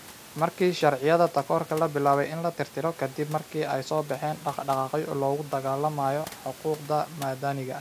Markii sharciyada takoorka la bilaabay in la tirtiro ka dib markii ay soo baxeen dhaqdhaqaaqyo loogu dagaallamayo xuquuqda madaniga